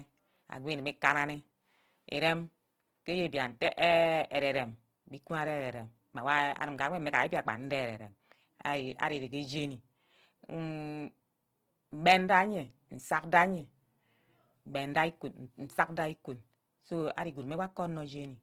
ago igime guri ikanane, irem ke ibibian nte enh ere-rem nwor are-rem, mme gam wor mbiakpan arear ke ere-rem ari ereke jeni. mben diahe, nsack diahe, mben dia ikun, nsag dia ikun, so arigud mme uwaka onor jeni,